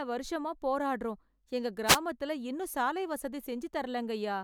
வருஷமா போராடுறோம், எங்க கிராமத்துல இன்னும் சாலை வசதி செஞ்சு தரலங்கய்யா.